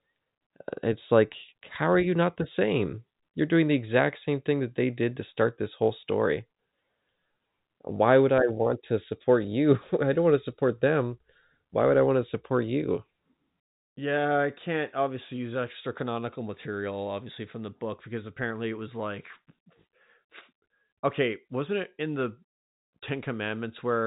Uh, it's like, how are you not the same? You're doing the exact same thing that they did to start this whole story. Why would I want to support you? I don't want to support them. Why would I want to support you? Yeah, I can't obviously use extra canonical material, obviously from the book, because apparently it was like, okay, wasn't it in the Ten Commandments where